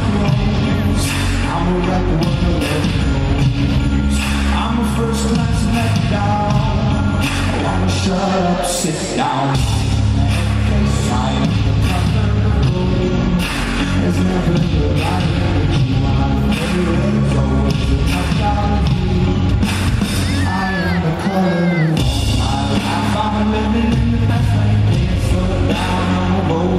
up, sit down. There's never the right way, my favorite is always the top down.